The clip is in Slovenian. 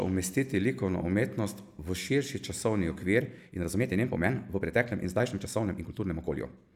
umestiti likovno umetnost v širši časovni okvir in razumeti njen pomen v preteklem in zdajšnjem časovnem in kulturnem okolju.